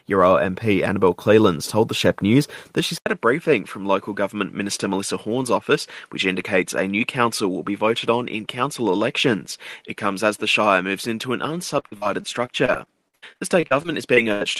Euroa MP Annabelle Cleeland's told the Shep News that she's had a briefing from local government minister Melissa Horne's office, which indicates a new council will be voted on in council elections. It comes as the Shire moves into an unsubdivided structure. The state government is being urged to offer